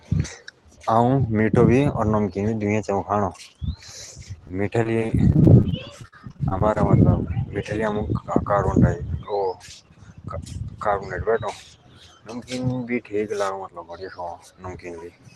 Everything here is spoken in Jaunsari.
हाउ मिठो भी ओर नमकीन भी दुइए चाऊ खाणो मिठे लेइ आमुक कार्बन डाई बेटों और नमकीन भी टिक लागो मतलब बड़ियां से अ